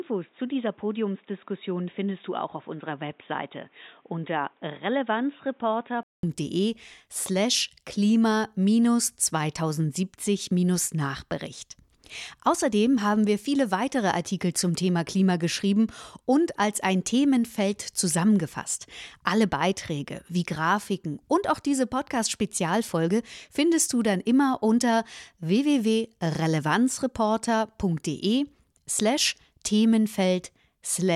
Infos zu dieser Podiumsdiskussion findest du auch auf unserer Webseite unter relevanzreporter.de slash klima-2070-Nachbericht. Außerdem haben wir viele weitere Artikel zum Thema Klima geschrieben und als ein Themenfeld zusammengefasst. Alle Beiträge, wie Grafiken und auch diese Podcast-Spezialfolge findest du dann immer unter www.relevanzreporter.de slash Themenfeld slash